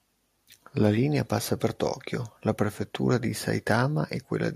La linea passa per Tokyo, la prefettura di Saitama e quella di